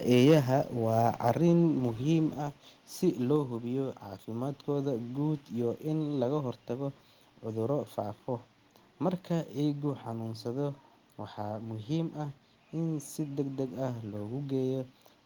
eeyaha waa arrin muhiim ah si loo hubiyo caafimaadkooda guud iyo in laga hortago cudurro faafa. Marka eeygu xanuunsado, waxaa muhiim ah in si degdeg ah loogu geeyo